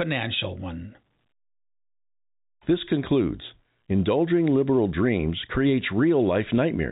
financial one. This concludes Indulging Liberal Dreams Creates Real Life Nightmares.